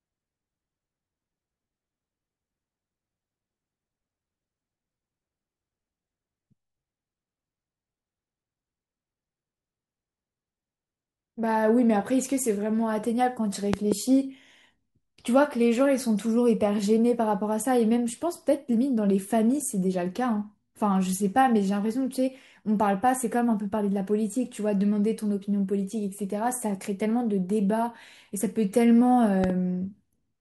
Bah oui, mais après, est-ce que c'est vraiment atteignable quand tu réfléchis? Tu vois que les gens, ils sont toujours hyper gênés par rapport à ça. Et même, je pense peut-être limite dans les familles, c'est déjà le cas. hein. Enfin, je sais pas, mais j'ai l'impression que tu sais, on parle pas, c'est comme un peu parler de la politique, tu vois, demander ton opinion politique, etc. Ça crée tellement de débats et ça peut tellement. euh,